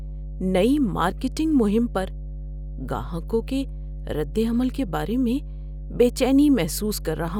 نئی مارکیٹنگ مہم پر گاہکوں کے رد عمل کے بارے میں بے چینی محسوس کر رہا